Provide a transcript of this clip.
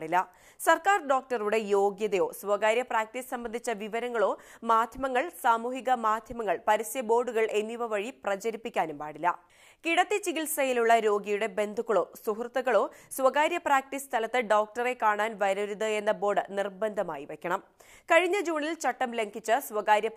പാടില്ല സർക്കാർ ഡോക്ടറുടെ യോഗ്യതയോ സ്വകാര്യ പ്രാക്ടീസ് സംബന്ധിച്ച വിവരങ്ങളോ മാധ്യമങ്ങൾ സാമൂഹിക മാധ്യമങ്ങൾ പരസ്യ ബോർഡുകൾ എന്നിവ വഴി പ്രചരിപ്പിക്കാനും പാടില്ല കിടത്തി ചികിത്സയിലുള്ള രോഗിയുടെ ബന്ധുക്കളോ സുഹൃത്തുക്കളോ രോഗികളോ സ്വകാര്യ പ്രാക്ടീസ് സ്ഥലത്ത് ഡോക്ടറെ കാണാൻ വരരുത് എന്ന ബോർഡ് നിർബന്ധമായി വയ്ക്കണം കഴിഞ്ഞ ജൂണിൽ ചട്ടം ലംഘിച്ച് സ്വകാര്യ